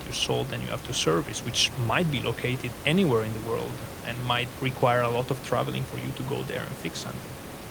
you sold and you have to service, which might be located anywhere in the world and might require a lot of traveling for you to go there and fix something.